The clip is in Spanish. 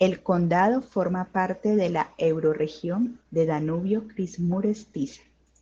El condado forma parte de la eurorregión de Danubio-Kris-Mures-Tisa.